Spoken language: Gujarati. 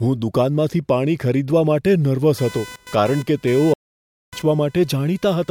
હું દુકાનમાંથી પાણી ખરીદવા માટે નર્વસ હતો કારણ કે તેઓ વેચવા માટે જાણીતા હતા.